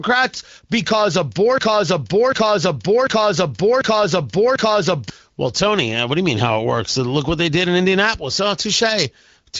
Democrats because abortion? Well, Tony, uh, what do you mean how it works? Look what they did in Indianapolis. Oh, touche.